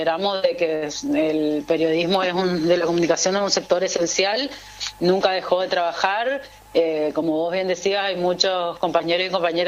consideramos de que el periodismo es un, de la comunicación es un sector esencial, nunca dejó de trabajar. Eh, como vos bien decías, hay muchos compañeros y compañeras